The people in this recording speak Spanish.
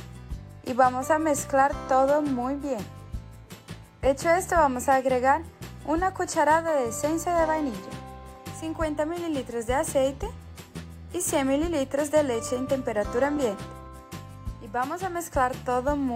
y vamos a mezclar todo muy bien. Hecho esto vamos a agregar una cucharada de esencia de vainilla, 50 mililitros de aceite y 100 mililitros de leche en temperatura ambiente. Y vamos a mezclar todo muy